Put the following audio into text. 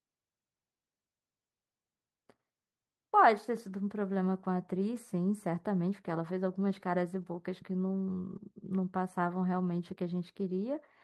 Pode ter sido um problema com a atriz, sim, certamente, porque ela fez algumas caras e bocas que não, não passavam realmente o que a gente queria.